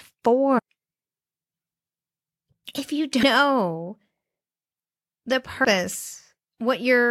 for? If you don't know the purpose, what you're